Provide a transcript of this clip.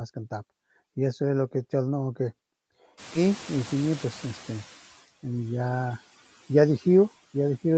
y chiñi pues ya dijiu ya dijiudat